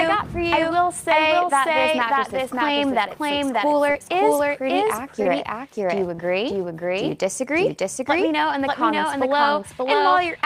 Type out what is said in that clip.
got for you. I will say that this mattress's claim that it sleeps cooler is pretty accurate. Do you agree? Do you disagree? Let me know in the comments below. And while you're